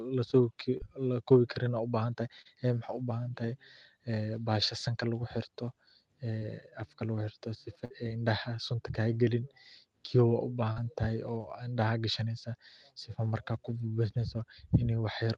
ubahan tahay bahasha afka lagu xirto, si uu